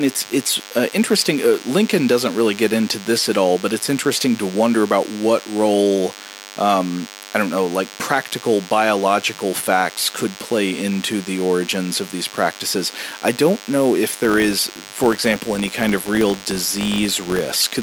it's it's uh, interesting. Uh, Lincoln doesn't really get into this at all, but it's interesting to wonder about what role. Um, I don't know, like practical biological facts could play into the origins of these practices. I don't know if there is, for example, any kind of real disease risk